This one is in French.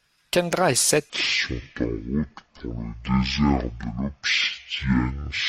Kendra et Seth sont en route pour le désert de l'Obsidienne